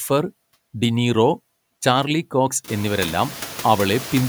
De Niro, Charlie Cox എന്നിവരെല്ലാം അവളെ